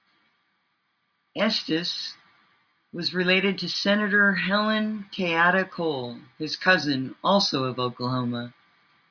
Estes was related to Senator Helen TeAta Cole, his cousin, also of Oklahoma.